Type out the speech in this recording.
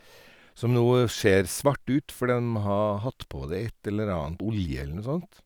Som nå ser svart ut, for dem har hatt på det et eller annet, olje eller noe sånt.